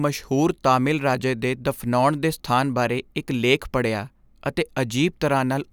ਮਸ਼ਹੂਰ ਤਾਮਿਲ ਰਾਜੇ ਦੇ ਦਫ਼ਨਾਉਣ ਦੇ ਸਥਾਨ ਬਾਰੇ ਇੱਕ ਲੇਖ ਪੜ੍ਹਿਆ ਅਤੇ ਅਜੀਬ ਤਰ੍ਹਾਂ ਨਾਲ